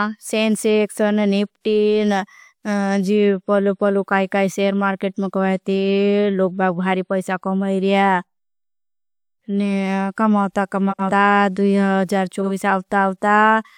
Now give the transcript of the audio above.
सेंशेक, निफ्टी, पलो-पलो काई-काई सेर मार्केट में कोई थे, लोग बाव भारी पैसा कम है रिया। दूई हजार चोविश, दो साल तो खुणवारू रहे, तिन्डरामा, सेंशेक, निफ्टी, पलो-पलो काई-काई